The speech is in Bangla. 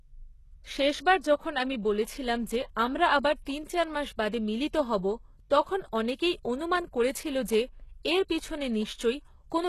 শেষবার যখন আমি বলেছিলাম যে আমরা আবার তিন চার মাস বাদে মিলিত হবো, তখন অনেকেই অনুমান করেছিল যে এর পেছনে নিশ্চই কোনো